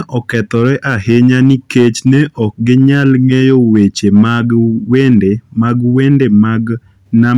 okethore ahinya nikech ne ok ginyal ng’eyo weche mag wende mag wende mag nam